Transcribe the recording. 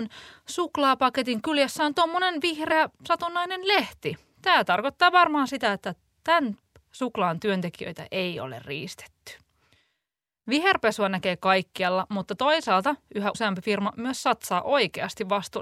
Suklaapaketin kyljessä on tuommoinen vihreä satunnainen lehti. Tämä tarkoittaa varmaan sitä, että tämän suklaan työntekijöitä ei ole riistetty. Viherpesua näkee kaikkialla, mutta toisaalta yhä useampi firma myös satsaa oikeasti vastuullisiin